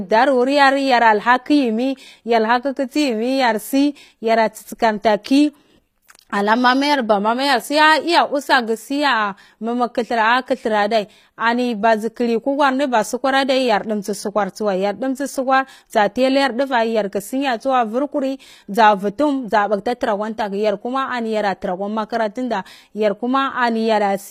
doro yore tora luha ki yimi yar lu luha kitkitsu yimi yar katsi yara tsatsoranta ki alamoma yar mamam ayor si ah iya gu sivi ya mumu kulor ah kulor adai ba dzu kuli nuwahr ni ma sukwar ahdi yor dumtsi yar dumtsi sukwar tsuwai yor dumtsi suhwar dza tiydayar duvai yarku sinya tsuwai vur kur tsuwai dza vu tuhum kayar tra kwa tonku yar kuma kayar tarakwa motaranta tunda yarkuma yara si